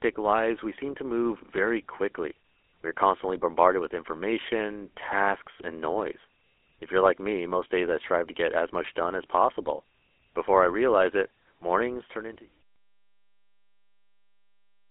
hectic lives, we seem to move very quickly. We're constantly bombarded with information, tasks, and noise. If you're like me, most days I strive to get as much done as possible. Before I realize it, mornings turn into evenings. My alarm clock seems to wake me up